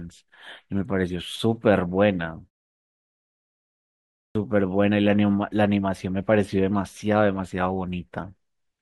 Y me pareció súper buena, súper buena. Y la, anima- la animación me pareció demasiado, demasiado bonita.